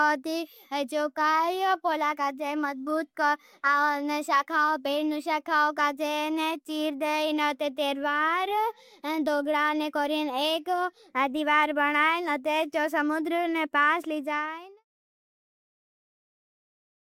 रहती जो काई पोला काजे मजबूत नशा खाओ। पेट नशा खाओ काजे ने चीर देईन। तेर वार दोगडान करेन। एक दिवार बनाईन तेर जो समुद्र ने पास लिजाईन। जो एग